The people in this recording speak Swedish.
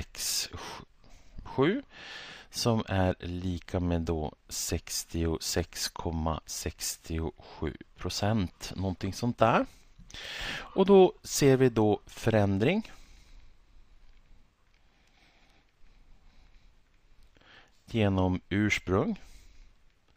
som är lika med då 66,67 procent. Någonting sånt där. Och då ser vi då förändring. genom ursprung.